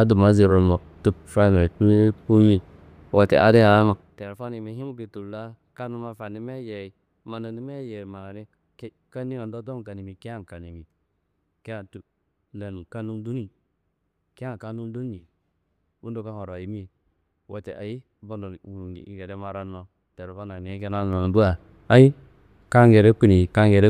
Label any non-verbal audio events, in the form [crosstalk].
tumma zeronumma tuk fadima tiyit kuyi. Wote adi awonum telefonni muhimngu tulla kannumma fadimia yeyi manainmia yeyi manani kit kanimia ndotto kanimi keyeyan kanimi, keyeyan tuk lenun kanun dunuyi. Keyeya kanun dunumi, bundo kammaro ayimi, wote ayi [hesitation] ngede maradunun telefomma̧̧ ni kina nonumbuwa, hayi kan ngede kuni, kan ngede